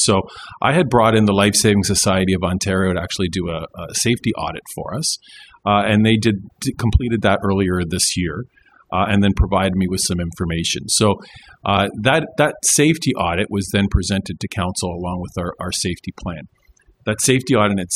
So I had brought in the Life Saving Society of Ontario to actually do a, a safety audit for us, uh, and they did completed that earlier this year uh, and then provided me with some information. So uh, that that safety audit was then presented to council along with our, our safety plan. That safety audit